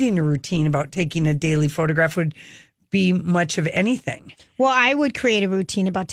a routine about taking a daily photograph would be much of anything. Well, I would create a routine about